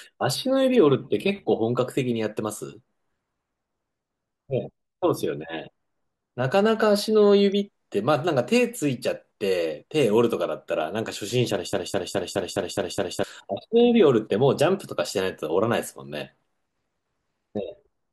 足の指折るって結構本格的にやってますね、そうですよね。なかなか足の指って、まあなんか手ついちゃって、手折るとかだったら、なんか初心者の人足の指折るってもうジャンプとかしてないと折らないですもんね。ね。